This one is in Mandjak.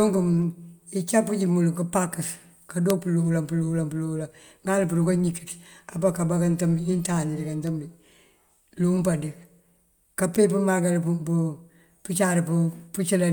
icapëj mël këmpaţës kandoo pëloolan pëlolan pëlolan ŋal pëndunka ñikëţ apakabá intañ dí kantambi lumpaŋ diŋ kape pëmakël pun pëncar pëncëlani